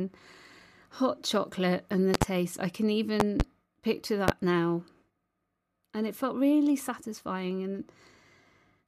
hot chocolate and the taste. I can even picture that now and it felt really satisfying. And